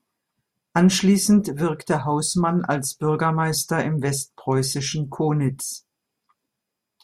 Anschließend wirkte Haußmann als Bürgermeister im westpreußischen Konitz.